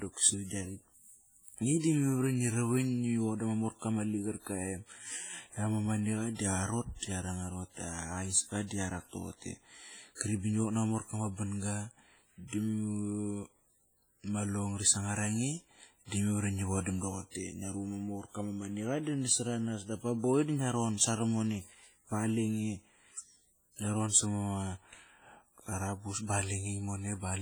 dopki savaga ritk. Yak ama maniqa di a rot ti yaranga roqote, ah aiska di yarak toqote. Kri ba ngi wok nama morka ma ban-ga da ma law ngari sangar ange da memar ingi vodam doqote. Nga ru ma morka ma maniqa di nasaranas dap pa ba qoir da nga ron saramone ba qalenge. Nga ron savama karabus ba qale nge imone ba